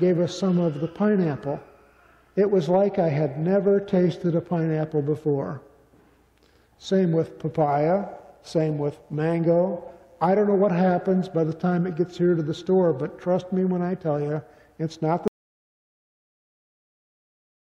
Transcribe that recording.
gave us some of the pineapple. It was like I had never tasted a pineapple before. Same with papaya, same with mango. I don't know what happens by the time it gets here to the store, but trust me when I tell you, it's not the